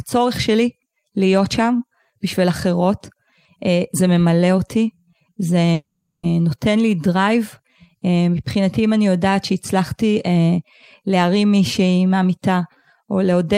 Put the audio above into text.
הצורך שלי להיות שם בשביל אחרות. זה ממלא אותי, זה אה, נותן לי דרייב. אה, מבחינתי אם אני יודעת שהצלחתי אה, להרים מישהי מהמיטה, או לעודד